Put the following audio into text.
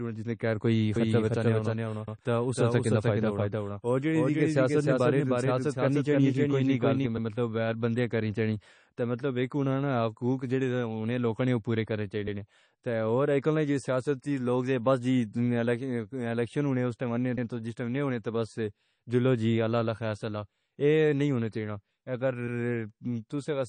ہیں جس نے خیر کوئی خرچہ بچایا نہ ہوا تو اس سے فائدہ ہوگا اور سیاست کے بارے میں سیاست کرنی چاہیے۔ کوئی نہیں کہہ لیتا کہ مطلب وائر بندے کرنی چاہیے نہ مطلب ہیں انھوں نے حقوق ہونے لوکڑی پورے کریں اور ایک نا جب سیاستی لوگ بس الیکشن ہوئے ہوئے ہیں تو اس وقت ہونے تو بس چلو جیت اللہ خیال سے اللہ یہ نہیں ہونا چاہیے اگر تجھ سے